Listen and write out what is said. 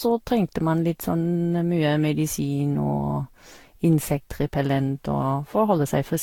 så trengte man litt sånn mye medisin og insekt repellent og for å holde seg